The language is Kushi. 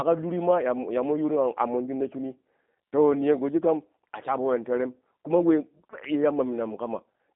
ka lurui maa ya mo yuru yaan ammonjun ta shunii to niyo goji kam a sabo ween teerem kuma ween gbe ye yamma minamu kama